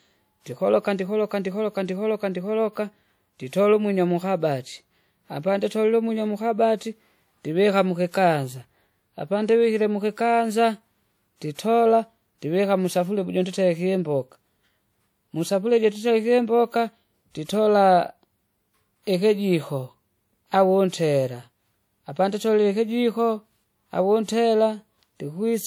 Ndiholoka ndiholoka ndiholoka ndiholoka ndiholoka. nditole nditole umwinyo mukabati, apanditolile umwinyo mukabati ndivika mukikaza. Apandivikile mukikanza, nditola, ndivika musafuria vujo nditeka imboka, musafuria ija tutarike imboka! nditora, ikijiko, awu untela, apanditolile ikijiko, awu untela, ndikwisa,